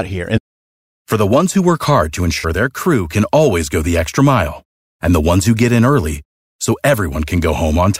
here. And for the ones who work hard to ensure their crew can always go the extra mile, and the ones who get in early so everyone can go home on